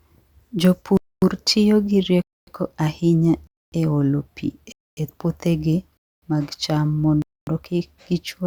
Jopur tiyo gi rieko ahinya e olo pi e puothegi mag cham mondo kik gichuo